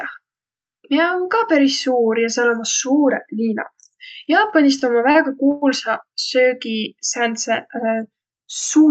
miä om kah peris suur ja sääl ommaq suurõq liinaq. Jaapanist ommaq väega kuulsaq söögiq säändseq